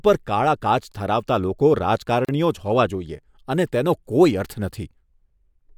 પર કાળા કાચ ધરાવતા લોકો રાજકારણીઓ જ હોવા જોઈએ અને તેનો કોઈ અર્થ નથી.